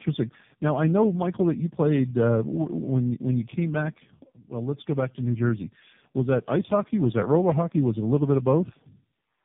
interesting. Now I know Michael that you played uh, when when you came back. Well, let's go back to New Jersey. Was that ice hockey? Was that roller hockey? Was it a little bit of both?